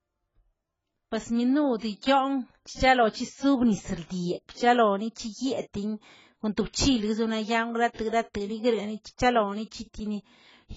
pue s minude yoon chalosisubnisildin chalonichiyetin konto chili chayang grate grate rigrenitch chalonichitini,